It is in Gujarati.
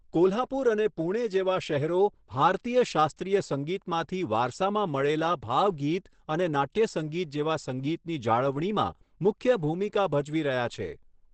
કોલ્હાપુર અને પુણે જેવા શહેરો ભારતીય શાસ્ત્રીય સંગીતમાંથી વારસામાં મળેલા ભાવગીત અને નાટ્ય સંગીત જેવા સંગીતની જાળવણીમાં મુખ્ય ભૂમિકા ભજવી રહ્યા છે.